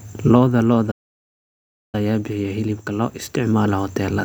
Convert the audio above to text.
Lo'da lo'da ayaa bixiya hilibka loo isticmaalo hoteelada